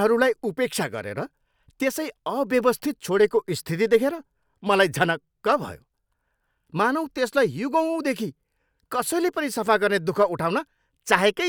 उपेक्षा गरेर त्यसै अव्यवस्थित छोडेको स्थिति देखेर मलाई झनक्क भयो। मानौँ त्यसलाई युगौँदेखि कसैले पनि सफा गर्ने दुख उठाउन चाहेकै